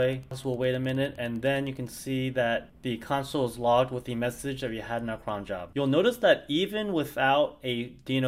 This will wait a minute and then you can see that the console is logged with the message that we had in our cron job. You'll notice that even without a